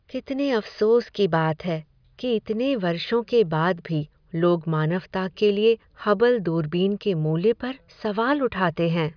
कितने अफ़सोस की बात है कि इतने वर्षों के बाद भी लोग मानवता के लिए हबल दूरबीन के मूल्य पर सवाल उठाते हैं।